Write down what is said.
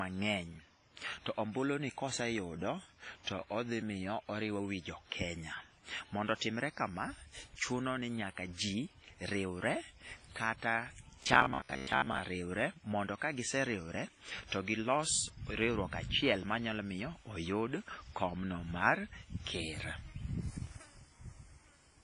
mang'eny to ombulu ni koseyudo to odhi miyo oriwo wii jo Kenya. Mondo otimre kama, chuno ni nyaka jii riwre kata chama ka chama riwre, mondo ka giseriwre, to gilos riwruok achiel ma nyalo miyo oyud kom no mar ker.